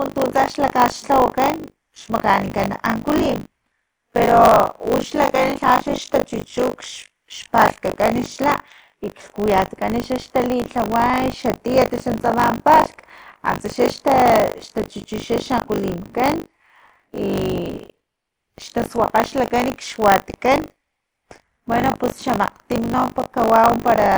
atsa xlakaslhawakan xmakanikan ankulim pero uxlakan lha xaxtachuchu xpalhkakan xla i lhuyat xa xtalitlawa xa tiati xan tsama palhk antsa xa xta- xtachuchu xa xankulim kan i xtasuakga xlakan nak xuatikan, bueno pues xamakgtim no kawau para